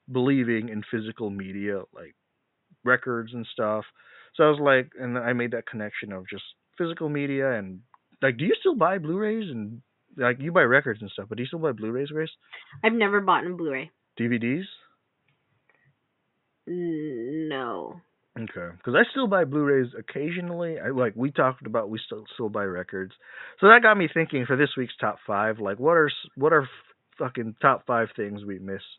believing in physical media, like records and stuff. So I was like, and I made that connection of just physical media and like, do you still buy Blu-rays and like you buy records and stuff, but do you still buy Blu-rays, Grace? I've never bought a Blu-ray. DVDs? No. Okay, because I still buy Blu-rays occasionally. I like we talked about we still still buy records, so that got me thinking for this week's top five. Like, what are what are f- fucking top five things we miss